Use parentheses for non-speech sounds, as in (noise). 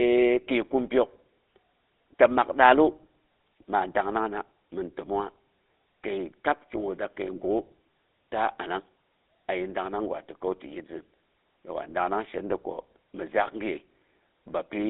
(hesitation) kɨi kumpyk. Ta mak daalu maa dangngna min təmongnga kəi kab kyau da kəi guk'u, ta anang aye tangnang gwa ti kau ti kau ti yitzin. Dangnga shena da ko mi zaakgaye bapyi